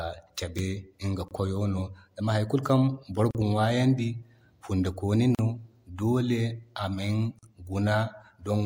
cabe iga koyo no zama hay kulubkaŋ boro ga ŋwayandi fundo koono no dole amin guna zama